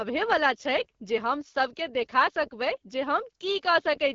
आबहेवला छैक जे हम सबकेँ देखा सकबै जे हम की कऽ सकैत